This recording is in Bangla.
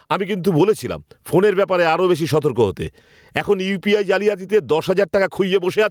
আমি কিন্তু বলেছিলাম ফোনের ব্যাপারে আরও বেশি সতর্ক হতে। এখন ইউপিআই জালিয়াতিতে দশ হাজার টাকা খুইয়ে বসে